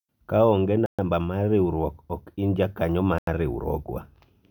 kaonge namba mar riwruok , ok in jakanyo mar riwruogwa